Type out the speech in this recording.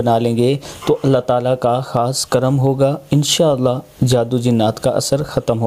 बना लेंगे तो अल्लाह ताला का ख़ास करम होगा इन जादू जिन्नात का असर ख़त्म हो